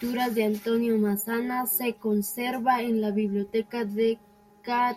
de Antonio Massana se conserva en la Biblioteca de